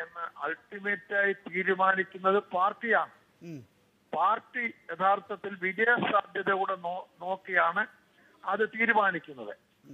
എന്ന് അൾട്ടിമേറ്റായി തീരുമാനിക്കുന്നത് പാർട്ടിയാണ് പാർട്ടി യഥാർത്ഥത്തിൽ വിജയ സാധ്യത കൂടെ നോക്കിയാണ് അത് തീരുമാനിക്കുന്നത്